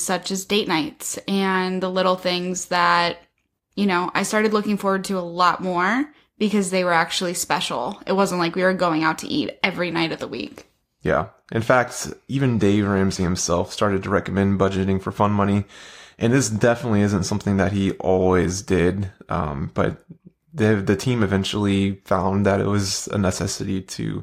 such as date nights and the little things that you know, I started looking forward to a lot more because they were actually special. It wasn't like we were going out to eat every night of the week. Yeah. In fact, even Dave Ramsey himself started to recommend budgeting for fun money. And this definitely isn't something that he always did. Um, but the, the team eventually found that it was a necessity to,